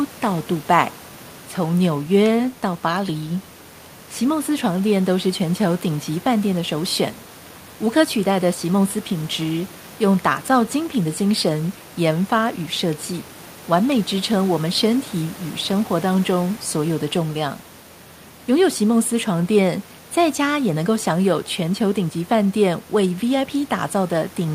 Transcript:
到杜拜，从纽约到巴黎，席梦思床垫都是全球顶级饭店的首选，无可取代的席梦思品质，用打造精品的精神研发与设计，完美支撑我们身体与生活当中所有的重量。拥有席梦思床垫，在家也能够享有全球顶级饭店为 VIP 打造的顶